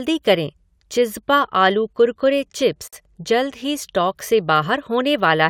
जल्दी करें, चिज़्ज़पा आलू कुरकुरे चिप्स जल्द ही स्टॉक से बाहर होने वाला